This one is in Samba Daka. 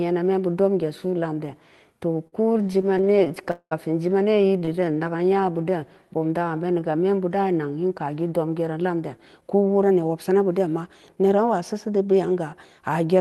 nyenan membu domge su'u lamden to ko dimane kafin jimane idi den nagan nyabuden bamdagan beniga memba da'on nakiyinkasi domgeran lamden kowora newopsanabu denma neran nwa seseberanga ageran